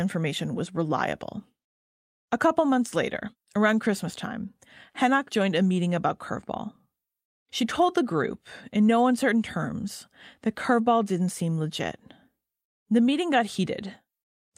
information was reliable. A couple months later, around Christmas time, Henoch joined a meeting about Curveball. She told the group, in no uncertain terms, that Curveball didn't seem legit. The meeting got heated.